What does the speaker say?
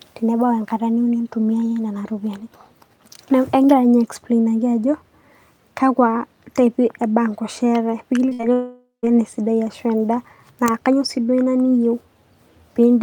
tenebau enkata niyeu nintumia iyie nena ropiani. Neeku egira ninye aiexplainaki ajo kaku type pi e bank oshi eetai, kekiliki ake ena esidai ashu enda naa kanyo sii duo ina niyeu piindim